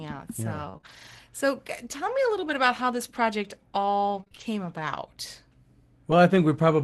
out. So, yeah. so tell me a little bit about how this project all came about. Well, I think we probably